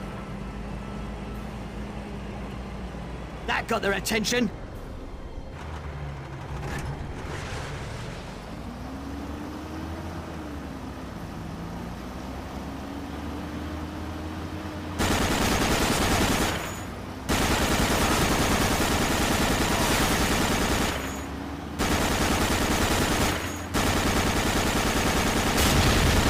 That got their attention!